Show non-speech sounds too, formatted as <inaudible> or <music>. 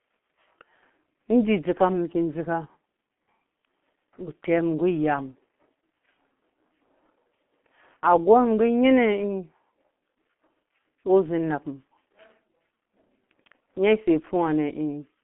Ni dzidzeka mum ki dzeka utɛ mum nggu iya mum agɔr mum gɛ nyanɛ ĩ oh zei napmum <noise> nya sei pfunga nɛ ĩ